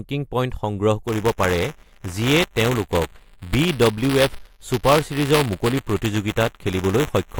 Ranking point সংগ্ৰহ কৰিব পাৰে যিয়ে তেওঁলোকক বি.ডব্লিউ.এফ. ছুপাৰ ছিৰিজৰ মুকলি প্ৰতিযোগিতাত খেলিবলৈ সক্ষম